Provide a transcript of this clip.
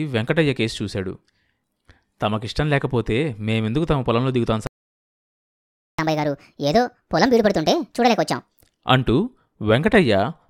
Venkataiah case చూశాడు తమకిష్టం లేకపోతే మేమెందుకు తమ పొలంలో దిగుతాం సాంబయ్య గారు ఏదో పొలం బీడుపడుతుంటే చూడలేక వచ్చాం అంటూ వెంకటయ్య